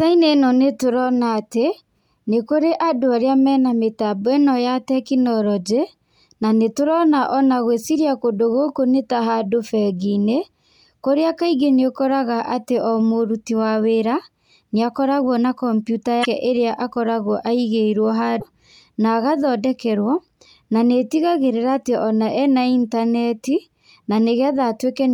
Mbica-inĩ ĩno nĩ tũrona atĩ, nĩ kũrĩ andũ arĩa mena mĩtambo ĩno ya tekinoronjĩ, na nĩ tũrona ona gwĩciria kũndũ gũkũ nĩ ta handũ bengi-inĩ, kũrĩa kaingĩ nĩ ũkoraga atĩ o mũruti wa wĩra, nĩ akoragwo na kompiuta yake ĩrĩa akoragwo aigĩrwo handũ, na agathondekerwo. Na nĩ ĩtigagĩrĩra atĩ ona ena intaneti, na nĩgetha atuĩke